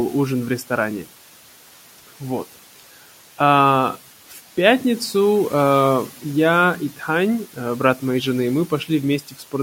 ужин в ресторане. Вот. А, в пятницу э, я и Тань, э, брат моей жены, мы пошли вместе в